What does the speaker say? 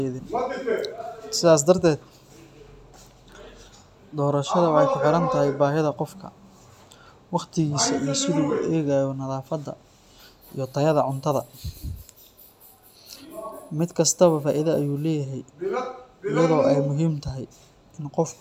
keydin. Sidaas darteed, doorashada waxay ku xiran tahay baahida qofka, waqtigiisa iyo sida uu u eegayo nadaafadda iyo tayada cuntada. Mid kastaaba faa’iido ayuu leeyahay iyadoo ay muhiim tahay in qofku